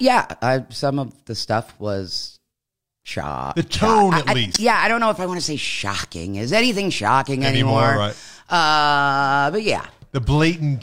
yeah, some of the stuff was shock. The tone, shock. at I, least. I, yeah, I don't know if I want to say shocking. Is anything shocking anymore? anymore right. Uh, but yeah, the blatant